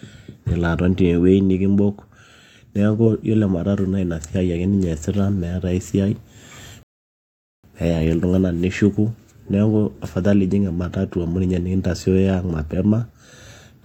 nelo aton tiae wueji nikimbok neeku ore ematatu naa ina siai ake ninye eeesita meeta meeta ae siiai peya ake iltung'anak neshuku neeku afadhali ijing ematatu amu ninye nikintasiooyo mapema